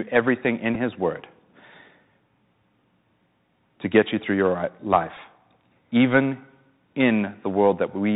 everything in His Word to get you through your life, even in the world that we